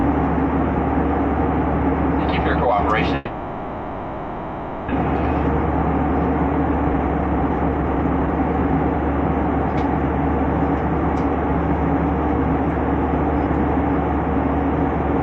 your cooperation